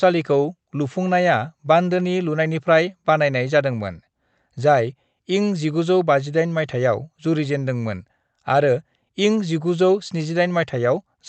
दोनथुमसालिखौ लुफुंनाया बान्दोनि लुनायनिफ्राय बानायनाय जादोंमोन, जाय इं 1958 माइथायाव जुरिजेन्दोंमन आरो इं 1978 माइथायाव